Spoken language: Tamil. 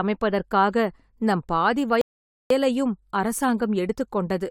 அமைப்பதற்காக நம் பாதி வயலையும் அரசாங்கம் எடுத்துக்கொண்டது